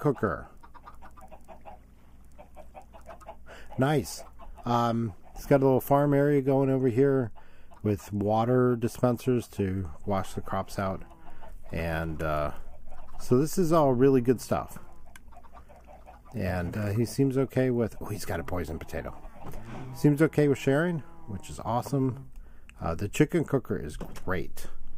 cooker. Nice. Um, he's got a little farm area going over here with water dispensers to wash the crops out. And uh, so this is all really good stuff. And uh, he seems okay with. Oh, he's got a poison potato. Seems okay with sharing, which is awesome. Uh, the chicken cooker is great.